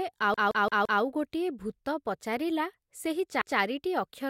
ଆଉ ଗୋଟିଏ ଭୂତ ପଚାରିଲା, ସେହି ଚାରିଟି